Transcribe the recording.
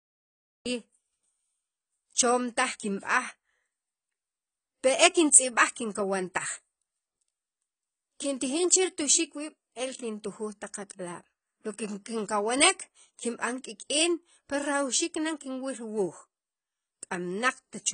chom taj kinb'aj pe e kintz'ib'aj kinkawantaj kintijin che nitujuxiik wii' e kintujuj taq ak'alaab' lo que kinkawnek kinb'an kik'in per rajawxiik nan kinwil wuuj k'amanaqt